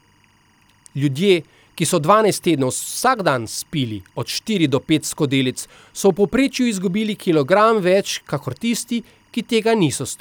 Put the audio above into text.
Ljudje, ki so dvanajst tednov vsak dan spili od štiri do pet skodelic, so v povprečju izgubili kilogram več kakor tisti, ki tega niso